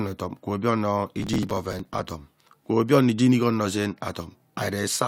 ono adom kwa obie ono nwe igee iyep oven adom, kwa obie ono igee nikg ono zeen adom. Ari ressa